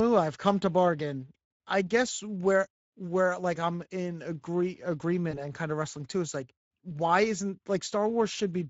I've come to bargain. I guess where where like I'm in agree agreement and kind of wrestling too is like why isn't like Star Wars should be